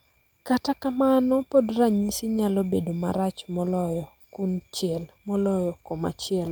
Kata kamano, pod ranyisi nyalo bedo marach moloyo kunchiel moloyo komachielo.